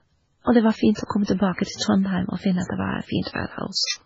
Og det var fint å komme tilbake til Trondheim og finne at det var fint vær her også.